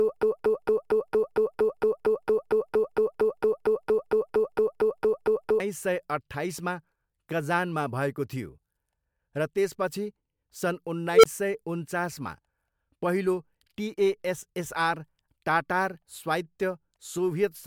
उन्नाइस सय अट्ठाइसमा कजानमा भएको थियो र त्यसपछि सन् उन्नाइस सय उन्चासमा पहिलो टिएएसएसआर, टाटार स्वायत्त सोभियत